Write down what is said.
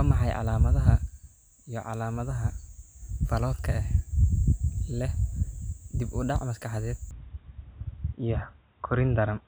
maxay calaamadaha iyo calaamadaha Falot-ka ee leh dib u dhac maskaxeed iyo korriin daran?